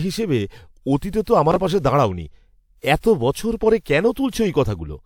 হিসেবে, অতীতে তো আমার পাশে দাঁড়াওনি। এত বছর পরে কেন তুলছো এই কথাগুলো? (ছেলে)